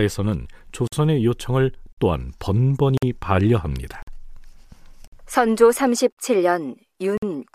조선의 요청을 또한 번번이 반려합니다. 선조 37년 윤